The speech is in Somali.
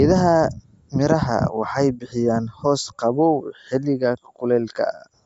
Geedaha miraha waxay bixiyaan hoos qabow xilliga kuleylka.